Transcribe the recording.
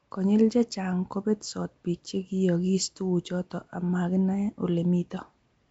konyil chechang kobetsot biik chegiyoogiis tuguchoto amaginae olemito